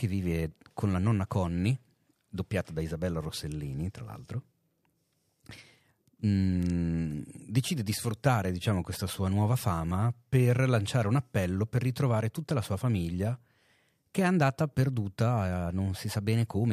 che vive con la nonna Connie, doppiata da Isabella Rossellini, tra l'altro, Mm, decide di sfruttare diciamo, questa sua nuova fama per lanciare un appello per ritrovare tutta la sua famiglia che è andata perduta eh, non si sa bene come